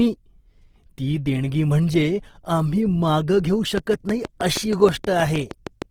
मी! ती देणगी म्हणजे आम्ही मागं घेऊ शकत नाही अशी गोष्ट आहे.